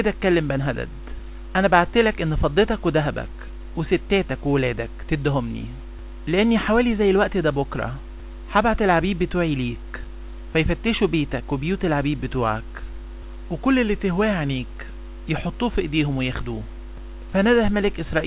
كده اتكلم بن هدد انا بعتلك ان فضتك وذهبك وستاتك وولادك تدهمني لاني حوالي زي الوقت ده بكره هبعت العبيد بتوعي ليك فيفتشوا بيتك وبيوت العبيد بتوعك وكل اللي تهواه عينيك يحطوه في ايديهم وياخدوه فنده ملك اسرائيل